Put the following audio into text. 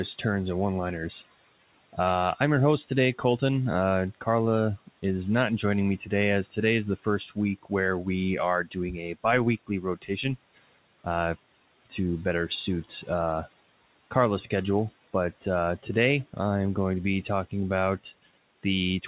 Turns, and One Liners. Uh, I'm your host today, Colton. Uh, Carla is not joining me today, as today is the first week where we are doing a bi weekly rotation uh, to better suit uh, Carla's schedule. But uh, today I'm going to be talking about the